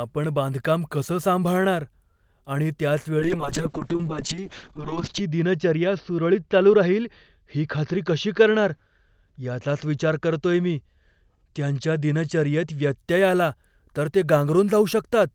आपण बांधकाम कसं सांभाळणार आणि त्याचवेळी माझ्या कुटुंबाची रोजची दिनचर्या सुरळीत चालू राहील ही खात्री कशी करणार, याचाच विचार करतोय मी. त्यांच्या दिनचर्येत व्यत्यय आला तर ते गांगरून जाऊ शकतात.